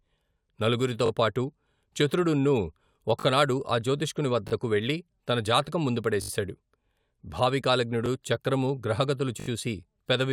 నలుగురితో పాటు చతురుడున్నూ ఒకనాడు ఆ జ్యోతిష్కునివద్దకు వెళ్లి తన జాతకం ముందు పడేశాడు భావి కాలజ్ఞుడు చక్రము గ్రహగతులు చూసి